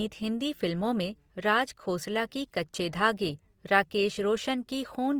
हिंदी फिल्मों में राज खोसला की कच्चे धागे, राकेश रोशन की ख़ून